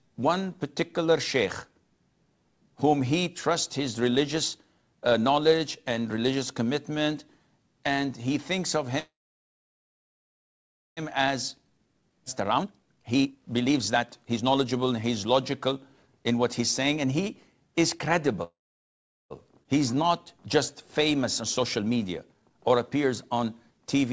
one particular sheikh whom he trusts his religious uh, knowledge and religious commitment, and he thinks of him as best around. He believes that he's knowledgeable and he's logical in what he's saying, and he is credible. He's not just famous on social media or appears on TV